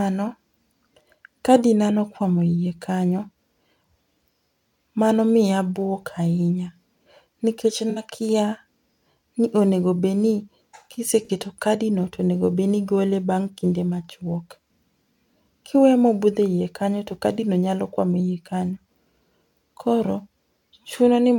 kadi na ne okwamo e yie kanyo. Manomiya abwok ahinya, Nikech akia ni onego bed ni kiseketo kadi no to enego bed ni igole bang' kinde machuok. Kiweye mobudho e yie kanyo to kadi no nyalo kwamo e yie kanyo. Koro, chuno ni